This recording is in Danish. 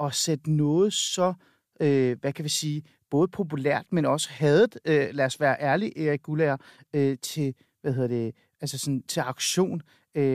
at sætte noget så, øh, hvad kan vi sige, både populært, men også hadet, øh, lad os være ærlige, Erik Gullager, øh, til, hvad hedder det, altså sådan, til auktion, øh,